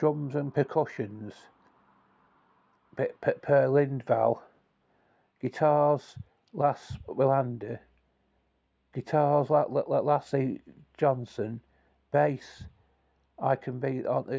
drums and percussions, per, per, per Lindvall. Guitars Lasse Wellander, guitars Lasse Jonsson, bass. I can be on